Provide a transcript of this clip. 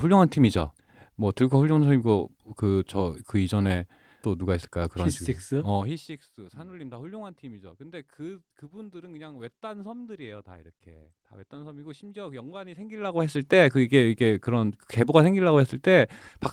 훌륭한 팀이죠. 뭐 들국화 훌륭한 팀이고 그 저그 그 이전에 또 누가 있을까요? 그런 히식스? 어, 히식스, 음. 산울림 음. 다 훌륭한 팀이죠. 근데 그 그분들은 그냥 외딴 섬들이에요. 다 이렇게. 다 외딴 섬이고 심지어 그 연관이 생기려고 했을 때 그게 이게 그런 그 계보가 생기려고 했을 때